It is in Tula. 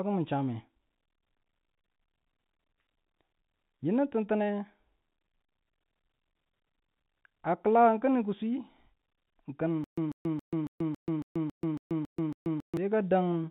kwakimu chaame, yinu ti̱ti̱ne a kilawe kini ki sii kin be ka dang